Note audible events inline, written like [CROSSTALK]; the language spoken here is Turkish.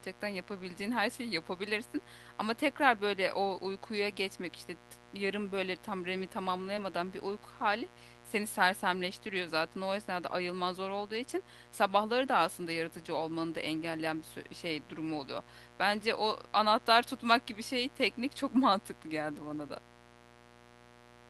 gerçekten yapabileceğin her şeyi yapabilirsin. Ama tekrar böyle o uykuya geçmek işte t- yarım böyle tam REM'i tamamlayamadan bir uyku hali seni sersemleştiriyor zaten. O esnada ayılman zor olduğu için sabahları da aslında yaratıcı olmanı da engelleyen bir sü- şey durumu oluyor. Bence o anahtar tutmak gibi şey teknik çok [LAUGHS] mantıklı geldi bana da.